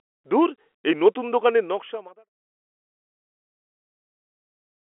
ধুর! এই নতুন দোকানের নকশা মাথাটা পুরো গুলিয়ে দেয়। এটা কিন্তু গ্রাহকদের কাছে বিরক্তিকর!